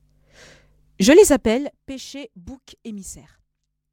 Je les appelle péchés bouc émissaires.